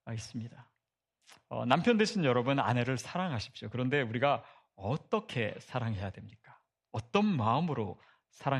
있습니다. 어, 남편 되신 여러분 아내를 사랑하십시오. 그런데 우리가 어떻게 사랑해야 됩니까? 어떤 마음으로 사랑해야